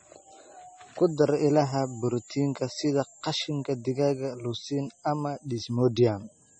Ku dar ilaha borotiinka sida qashinka digaaga, Lucerne, ama Desmodium"